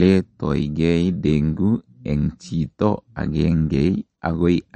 moletoigei dengue en chito agengei agoi